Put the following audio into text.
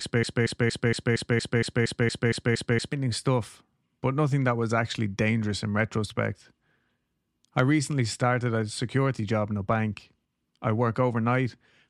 frightening stuff, but nothing that was actually dangerous in retrospect. I recently started a security job in a bank. I work overnight